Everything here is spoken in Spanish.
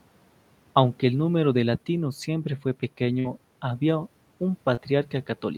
Aunque el número de latinos siempre fue pequeño, había un patriarca católico.